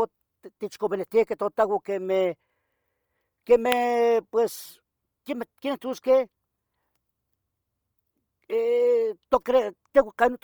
techcovilihtiaqueh. totahuan quemeh, quemeh pues, quemeh queni tusqueh eh, tocre, tehoun